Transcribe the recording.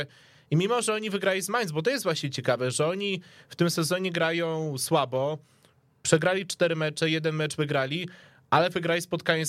i mimo, że oni wygrali z Mainz, bo to jest właśnie ciekawe, że oni w tym sezonie grają słabo, przegrali cztery mecze, jeden mecz wygrali, ale wygrali spotkanie